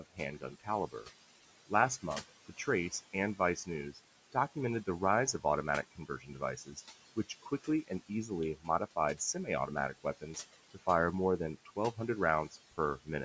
of handgun caliber. Last month, The Trace and Vice News documented the rise of automatic conversion devices, which quickly and easily modified semi automatic weapons to fire more than 1,200 rounds per minute